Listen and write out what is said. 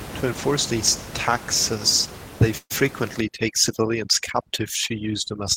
To enforce these "taxes", they frequently take civilians captive to use as leverage.